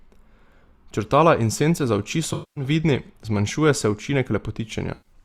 Črtala in sence za oči so vidni, zmanjšuje se učinek lepotičenja.